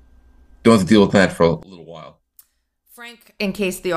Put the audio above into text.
don't have to deal with that for a little while frank in case the